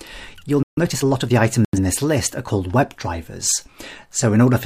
You'll notice a lot of the items in this list are called web drivers. So in order for